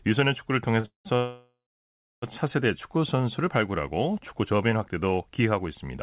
유소년 축구를 통해서 차세대 축구 선수를 발굴하고 축구 저변 확대도 기하고 있습니다.